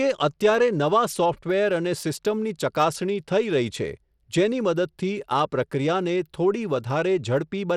અત્યારે નવા સોફ્ટવેર અને સિસ્ટમની ચકાસણી થઈ રહી છે, જેની મદદથી આ પ્રક્રિયાને, થોડી વધારે ઝડપી